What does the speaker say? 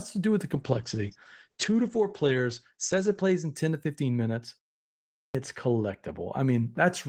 has to do with the complexity. Two to four players says it plays in 10 to 15 minutes, it's collectible. I mean, that's